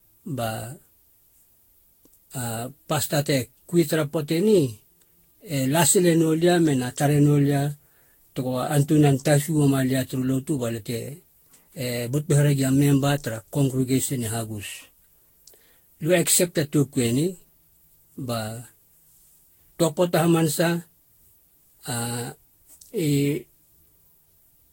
ba pasta te kui tara poate ni e la sile nou lia me na tare nou lia tego antunan tasu uma lia turu lotu balia te e butu here gi a memba tara kongregasion i hagus. Aliu eksept a toukui eni ba töa poata hamanasa a- i-